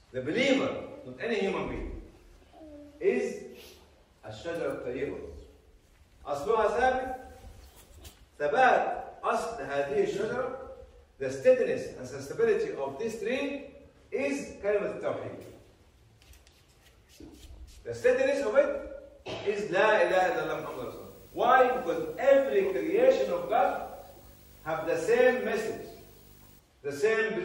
The believer, not any human being, is الشجرة الطيبة. أصلها ثابت ثبات أصل هذه الشجرة the steadiness and stability of this tree is كلمة التوحيد the steadiness of it is لا إله إلا الله محمد رسول الله why because every creation of God have the same message the same